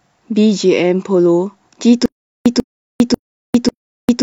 B G M Polo G two